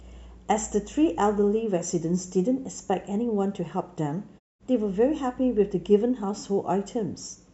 as the three elderly residents didn't expect anyone to help them they were very happy with the given household items